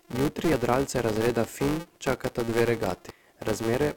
Jutri jadralce razreda finn čakata dve regati, razmere